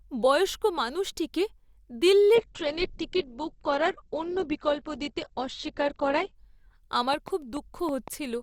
বয়স্ক মানুষটিকে দিল্লির ট্রেনের টিকিট বুক করার অন্য বিকল্প দিতে অস্বীকার করায় আমার খুব দুঃখ হচ্ছিল।